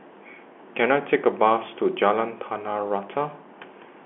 Can I Take A Bus to Jalan Tanah Rata